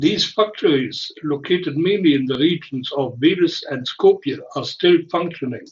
These factories, located mainly in the regions of Veles and Skopje are still functioning.